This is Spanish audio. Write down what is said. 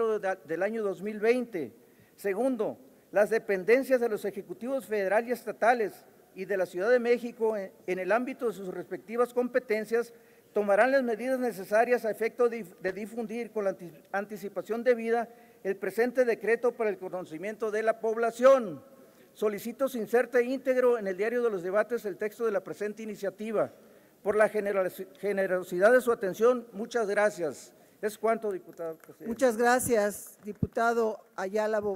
del año 2020. Segundo, las dependencias de los ejecutivos Federales y estatales y de la Ciudad de México en el ámbito de sus respectivas competencias tomarán las medidas necesarias a efecto de difundir con la anticipación debida el presente decreto para el conocimiento de la población. Solicito se inserte íntegro en el diario de los debates el texto de la presente iniciativa. Por la generosidad de su atención, muchas gracias. Es cuanto, diputado. Muchas gracias, diputado Ayala